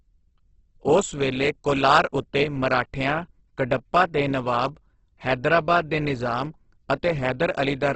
ਉਸ ਵੇਲੇ ਕੋਲਾਰ ਉੱਤੇ ਮਰਾਠਿਆਂ, ਕੱਡਪਾ ਦੇ ਨਵਾਬ, ਹੈਦਰਾਬਾਦ ਦੇ ਨਿਜ਼ਾਮ ਅਤੇ ਹੈਦਰ ਅਲੀ ਦਾ